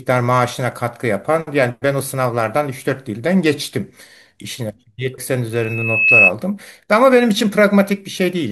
miktar maaşına katkı yapan. Yani ben o sınavlardan üç dört dilden geçtim. İşine 70-80 üzerinde notlar aldım. Ama benim için pragmatik bir şey değil.